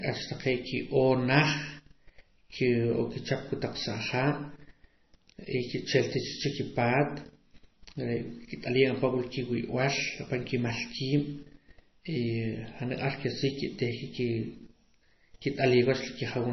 ak'ach taqee' ki'oo naj ki'oo kichap kotaq sa'haa' y kichila tii cha chikipaat re' kit'aliim ahpa' wila kiwiib'al ahpa' nkimal kiib' y han niq'ar que si kitihka kit'alii wach la kijawinaq